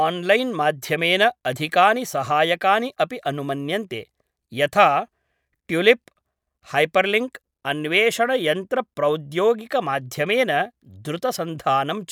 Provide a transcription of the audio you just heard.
Online माध्यमेन अधिकानि सहायकानि अपि अनुमन्यन्ते, यथा ट्युलिप्, हैपर्लिङ्क्, अन्वेषणयन्त्रप्रौद्योगिकमाध्यमेन द्रुतसन्धानं च ।